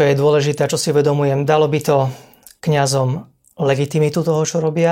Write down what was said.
je dôležité a čo si uvedomujem, dalo by to kňazom legitimitu toho, čo robia,